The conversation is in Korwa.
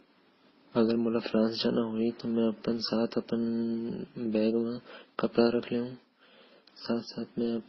अगर फ्रांस जाहु तो अपन साथ एक ठो सूटकेस म कपड़ा। मोर दस्तावेज रखु जैसे